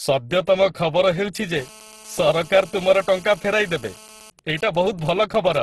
ସଦ୍ୟତମ ଖବର ହେଉଛି ଯେ ସରକାର ତୁମର ଟଙ୍କା ଫେରାଇ ଦେବେ। ଏଇଟା ବହୁତ ଭଲ ଖବର।